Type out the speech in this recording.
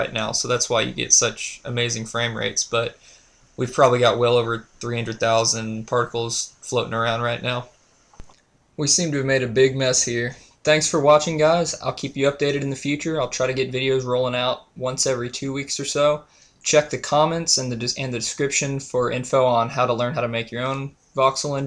right now, so that's why you get such amazing frame rates, but we've probably got well over 300,000 particles floating around right now. We seem to have made a big mess here. Thanks for watching, guys. I'll keep you updated in the future. I'll try to get videos rolling out once every two weeks or so. Check the comments and the, and the description for info on how to learn how to make your own voxel